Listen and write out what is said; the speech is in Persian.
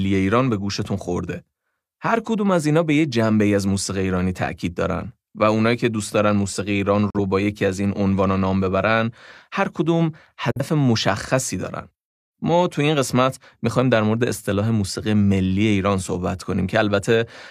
ایران به گوشتون خورده. هر کدوم از اینا به یه جنبه ای از موسیقی ایرانی تاکید دارن و اونایی که دوست دارن موسیقی ایران رو با یکی از این عنوانا نام ببرن، هر کدوم هدف مشخصی دارن. ما تو این قسمت میخوایم در مورد اصطلاح موسیقی ملی ایران صحبت کنیم که البته